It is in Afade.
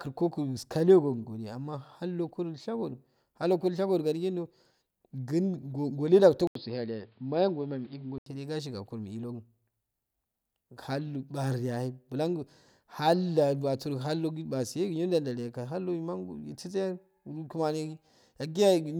kurkkogu skayagokun amma hallo kodu il shago halloko ilshago ko adigendo gun gwole da golehe osehe alnyayeh mayeyougo mi ikun shade gagi kakuro hallo ilpasesi yajeh bulan hallden hallogi i pase nyike ndalu yayol hallado mangoyo tsotsoyalu kmani yagi yagch